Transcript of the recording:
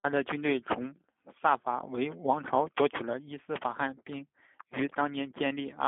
他的军队从萨法维王朝夺取了伊斯法罕，并于当年建立了阿